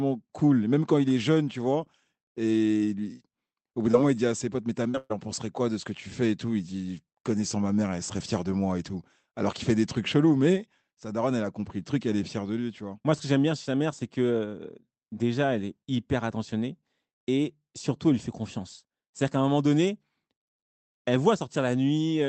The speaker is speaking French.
vraiment cool. Même quand il est jeune, tu vois et lui, au bout d'un moment, il dit à ses potes, mais ta mère, elle en penserait quoi de ce que tu fais et tout Il dit, connaissant ma mère, elle serait fière de moi et tout. Alors qu'il fait des trucs chelous, mais sa daronne, elle a compris le truc, elle est fière de lui, tu vois. Moi, ce que j'aime bien chez sa mère, c'est que euh, déjà, elle est hyper attentionnée et surtout, elle lui fait confiance. C'est-à-dire qu'à un moment donné, elle voit sortir la nuit,